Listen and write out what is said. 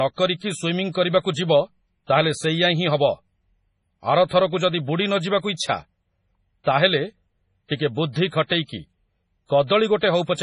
ନକରିକି ସ୍ୱିମିଂ କରିବାକୁ ଯିବ, ତା'ହେଲେ ସେଇଆ ହିଁ ହବ । ଆର ଥରକୁ ଯଦି ବୁଡ଼ିନଯିବାକୁ ଇଚ୍ଛା, ତା'ହେଲେ, ଟିକେ ବୁଦ୍ଧି ଖଟେଇକି କଦଳୀ ଗୋଟେ ହଉ ପଛେ